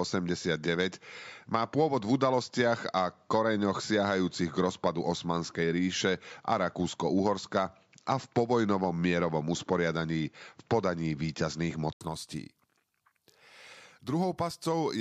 má pôvod v udalostiach a koreňoch siahajúcich k rozpadu Osmanskej ríše a Rakúsko-Uhorska a v povojnovom mierovom usporiadaní v podaní výťazných mocností. Druhou pascou je